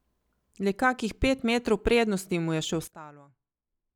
Le kakih pet metrov prednosti mu je še ostalo!